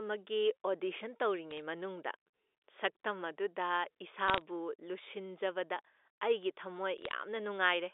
ꯑꯃꯒꯤ ꯑꯣꯗꯤꯁꯟ ꯇꯧꯔꯤꯉꯩ ꯃꯅꯨꯡꯗ ꯁꯛꯇꯝ ꯑꯗꯨꯗ ꯏꯁꯥꯕꯨ ꯂꯨꯁꯤꯟꯖꯕꯗ ꯑꯩꯒꯤ ꯊꯝꯃꯣꯏ ꯌꯥꯝꯅ ꯅꯨꯡꯉꯥꯏꯔꯦ꯫